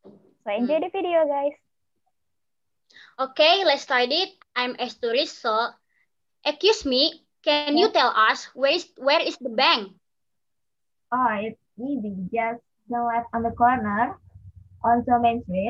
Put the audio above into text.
So hmm. enjoy the video, guys. Okay, let's start it. I'm a tourist, so excuse me, can you tell us where is where is the bank? Oh, it's easy. Just the left on the corner on the main street